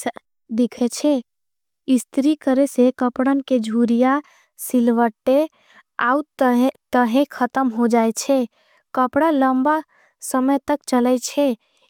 दिखेचे इस्तरी करे। से कपड़ान के जुरिया सिल्वटे आओ तहें खतम हो। जायेचे कपड़ा लंबा समय तक चलेचे